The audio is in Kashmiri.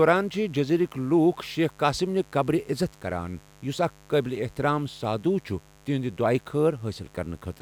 دوران چھِ جٔزیٖرٕک لوک شیخ قاسم نہ قبر عزت کران یس اکھ قٲبلہِ احترام سادو چھُ تہنٛد دعایہ خٲر حٲصِل کرنہٕ خٲطرٕ۔